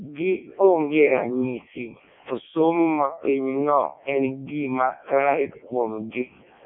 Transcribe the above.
gi onge ranyisi to somo mapiny no en gima kare kuomgi